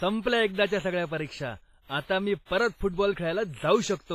संपल्या एकदाच्या सगळ्या परीक्षा, आता मी परत फुटबॉल खेळायला जाऊ